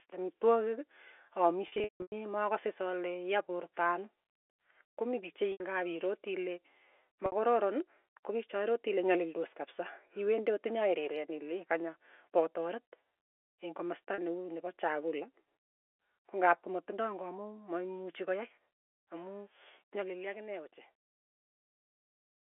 amitwogik aamishei komye, makase is ale ya porto ano, komii pik che ng'ap irooti ile makororon, kopiik cha irote ile nyalildos kapisa, iwendi akot inyo iriren ilei kanya potoret eng' komosta ne uu nepo chakula, kong'ap komatindoi ng'amu maimuchi koyai, amu nyalili akine ochei.